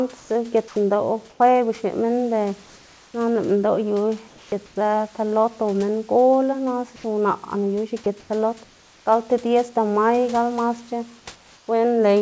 antesa ugit minndoꞌ kweba xneꞌ minn, ber nana lëꞌ minndoꞌ yu xgitzë pelot o minngol- la mas unaꞌna yu xgit pelot, gal ti dies de may gal masc̲h̲a wen nle